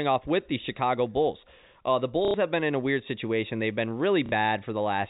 off with the Chicago Bulls. Uh, the Bulls have been in a weird situation. They've been really bad for the last